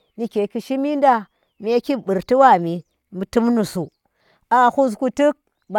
nike ki shimi hda me kib burti wami ɓu tum nusu akhusku tuk ba